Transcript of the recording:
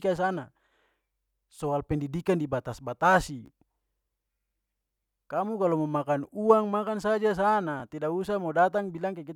sana. Soal pendidikan dibatas-batasi. Kamu kalo mo makan uang, makan saja sana, tidak usah mo datang bilang ke